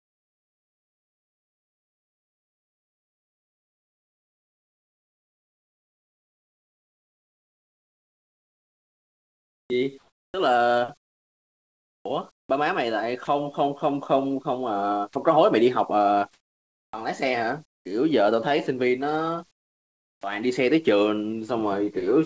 gì tức là ủa ba má mày lại không không không không không ờ, không có hối mày đi học ờ, bằng lái xe hả kiểu giờ tao thấy sinh viên nó toàn đi xe tới trường xong rồi kiểu